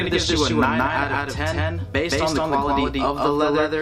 gonna give this shoe a nine out of 10 based on the quality of the leather.